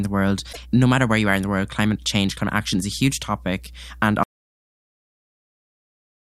the world. No matter where you are in the world, climate change, climate action is a huge topic. And